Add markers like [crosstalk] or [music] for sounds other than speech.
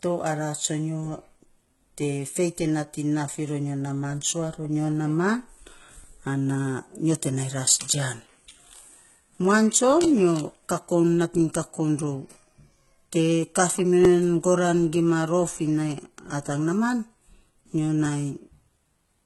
tou araa tsonyo [unintelligible] te fei te nating naa fi ronyo naaman sua ronyo naaman ana nyo te nai ras jian. Muan tsom, nyo kakoun [unintelligible] nating kakoun rou te kaa fi minon yan garaan gima rof iny nai atang naaman, nyo nai